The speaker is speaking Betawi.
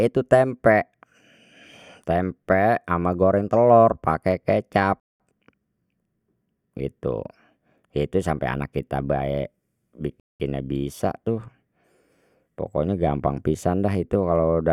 itu tempe, tempe ama goreng telor pake kecap gitu, itu sampai anak kita bae bikinnya bisa tuh, pokoknya gampang pisan dah itu kalau dah